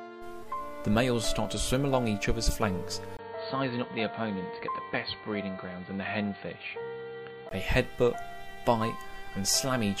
The males start to swim along each other's flanks, sizing up the opponent to get the best breeding grounds and the henfish. They headbutt, bite and slam each